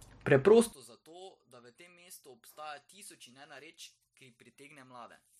Preprosto zato, da v tem mestu obstaja tisoč in ena reč, ki pritegne mlade.